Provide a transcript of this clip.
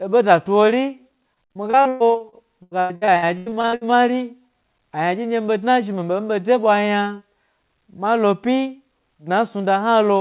e ɓe datu wori miga lo, miga dyi aynadyi mari mari ayna ɗyi nɗye nɓe dna zhimi ɓe nɓe da bwan yna, malo pyi dna snuda hnalo, yna, malo pyi dna snuda hualo,